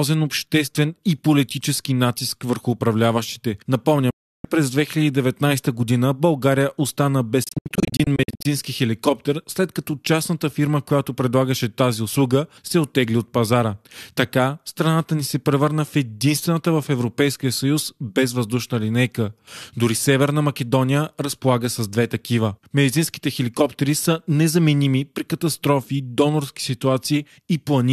обществен и политически натиск върху управляващите. Напомняме, през 2019 година България остана без нито един медицински хеликоптер, след като частната фирма, която предлагаше тази услуга, се отегли от пазара. Така, страната ни се превърна в единствената в Европейския съюз без въздушна линейка. Дори Северна Македония разполага с две такива. Медицинските хеликоптери са незаменими при катастрофи, донорски ситуации и планински